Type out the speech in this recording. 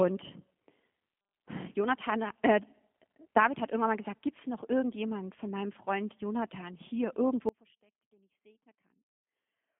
Und Jonathan, äh, David hat irgendwann mal gesagt, gibt es noch irgendjemand von meinem Freund Jonathan hier irgendwo